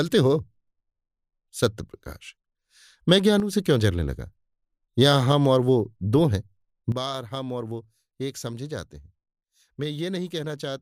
जलते हो सत्य प्रकाश मैं ज्ञानू से क्यों जलने लगा यहां हम और वो दो हैं बार हम और वो एक समझे जाते हैं मैं ये नहीं कहना